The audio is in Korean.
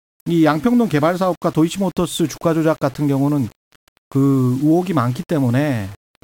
이 양평동 개발 사업과 도이치모터스 주가 조작 같은 경우는 그 의혹이 많기 때문에